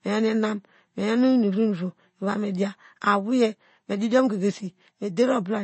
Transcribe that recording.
meyon inam meyon inuvro inuvro awei medidiom gegesi medier oblay